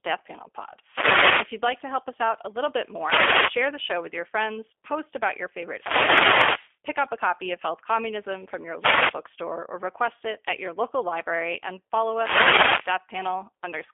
deathpanelpod. And if you'd like to help us out a little bit more, share the show with your friends, post about your favorite episodes, pick up a copy of Health Communism from your local bookstore or request it at your local library and follow us at Panel underscore.